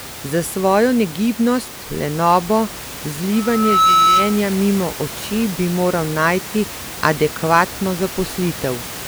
Za svojo negibnost, lenobo, zlivanje življenja mimo oči bi moral najti adekvatno zaposlitev.